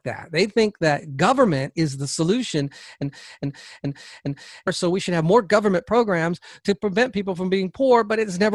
that they think that government is the solution so we should have more government programs to prevent people from being poor but it's never